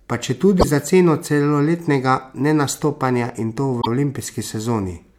Pa četudi za ceno celoletnega nenastopanja, in to v olimpijski sezoni!